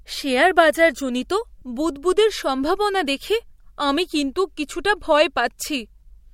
Share বাজারজনিত বুদ্বুদের সম্ভাবনা দেখে আমি কিন্তু কিছুটা ভয় পাচ্ছি।